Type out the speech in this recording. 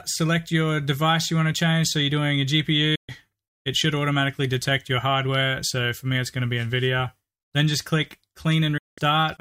select your device you want to change. So you're doing a GPU. It should automatically detect your hardware. So for me, it's going to be NVIDIA. Then just click clean and restart.